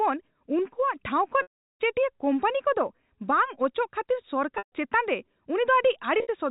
ᱦᱚᱯᱚᱱ ᱩᱱᱠᱩᱣᱟᱜ ᱴᱷᱟᱶ ᱠᱷᱚᱱ ᱢᱤᱫᱪᱮᱴᱤᱭᱟ ᱠᱳᱢᱯᱟᱱᱤ ᱠᱚᱫᱚ ᱵᱟᱝ ᱚᱪᱚᱜ ᱠᱷᱟᱹᱛᱤᱨ ᱥᱚᱨᱠᱟᱨ ᱪᱮᱛᱟᱱᱨᱮ ᱩᱱᱤᱫᱚ ᱟᱹᱰᱤ ᱟᱹᱲᱤᱥᱮ